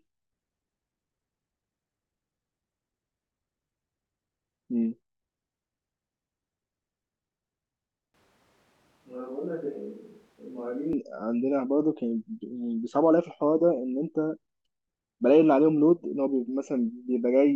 ايه؟ ما انا بقول لك المعيدين عندنا برضه كانوا بي- بيصعبوا عليا في الحوار ده ان انت بلاقي اللي عليهم لود ان هو بيبقى مثلا بيبقى جاي